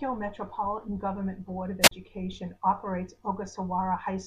Metropolitan Government Board of Education operates Ogasawara High